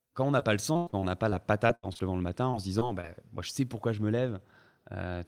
quand on n'a pas le sens, quand on n'a pas la patate en se levant le matin, en se disant bah, Moi, je sais pourquoi je me lève.